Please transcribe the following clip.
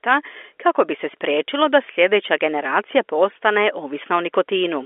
kako bi se spriječilo da sljedeća generacija postane ovisna o nikotinu.